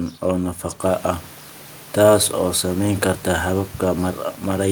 oo nafaqo ah, taas oo saameyn karta hababka maaraynta